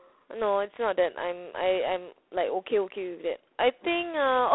no it's not that I'm I'm I'm like okay okay with that I think uh oh